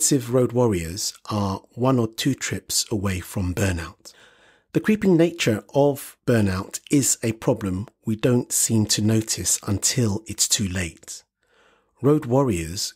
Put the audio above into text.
road warriors are one or two trips away from burnout. The creeping nature of burnout is a problem we don't seem to notice until it's too late. Road warriors